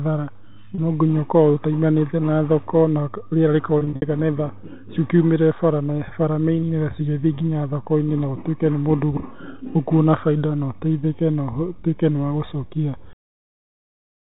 hathara, ũguo no nginya ũkorwo ũtaimanĩte na thoko, na rĩera rĩkorwo rĩ rĩega nĩ getha cikiumĩre bara, bara mĩini nĩ getha cigĩthiĩ nginya thoko-inĩ, na ũtuike nĩ mũndũ ũkuona bainda na ũteithike na ũtuike nĩ wagĩcokia